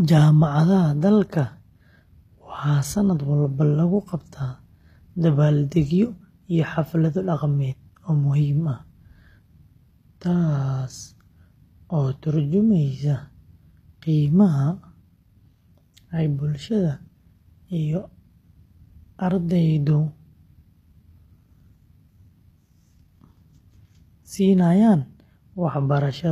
Jaamacadaha dalka waxaa sanad walba lagu qabtaa dabbaldegyo iyo xaflado dhaqameed oo muhiim ah, taas oo ka tarjumaysa qiimaha ay bulshada iyo ardaydu siinayaan waxbarashada